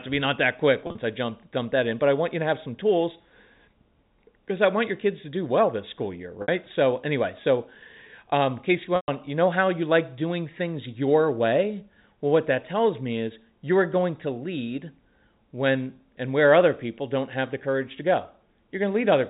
to be not that quick once I jumped, dumped that in, but I want you to have some tools because I want your kids to do well this school year, right? So, anyway, so um, Casey went on, you know how you like doing things your way? Well, what that tells me is you're going to lead when and where other people don't have the courage to go. You're going to lead other